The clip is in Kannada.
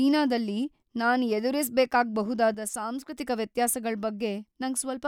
ಚೀನಾದಲ್ಲಿ ನಾನ್ ಎದುರಿಸ್ಬೇಕಾಗ್ಬಹುದಾದ ಸಾಂಸ್ಕೃತಿಕ ವ್ಯತ್ಯಾಸಗಳ್ ಬಗ್ಗೆ ನಂಗ್ ಸ್ವಲ್ಪ